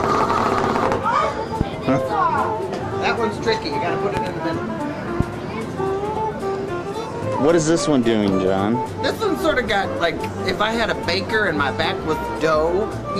That one's tricky. You gotta put it in the middle. What is this one doing, John? This one sort of got like if I had a baker and my back was dough,